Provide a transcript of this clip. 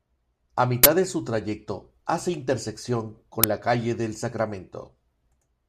A mitad de su trayecto hace intersección con la calle del Sacramento.